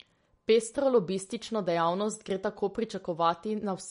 Pestro lobistično dejavnost gre tako pričakovati na vseh